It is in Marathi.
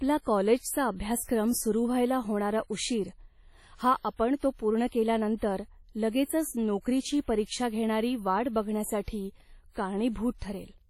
आपला कॉलेजचा अभ्यासक्रम सुरू व्हायला होणारा उशीर हा आपण तो पूर्ण केल्यानंतर लगेचच नोकरीची परीक्षा घेणारी वाट बघण्यासाठी कारणीभूत ठरेल.